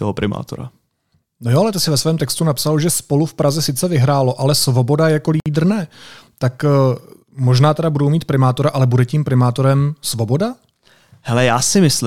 toho primátora. No jo, ale ty si ve svém textu napsal, že spolu v Praze sice vyhrálo, ale Svoboda jako lídr ne tak eh, možná teda budou mít primátora, ale bude tím primátorem svoboda? Hele, já si